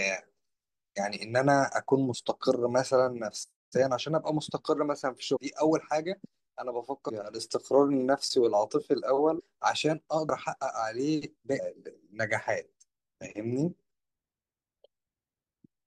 يعني إن أنا أكون مستقر مثلا نفسيا عشان أبقى مستقر مثلا في شغلي دي أول حاجة أنا بفكر فيها الاستقرار النفسي والعاطفي الأول عشان أقدر أحقق عليه باقي ال- النجاحات فاهمني؟